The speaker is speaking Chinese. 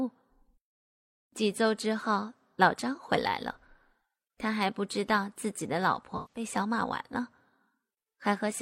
物。几周之后，老张回来了，他还不知道自己的老婆小马玩了，还和